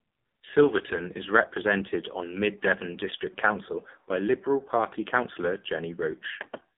Silverton is represented on Mid Devon District Council by Liberal Party Councillor, Jenny Roach.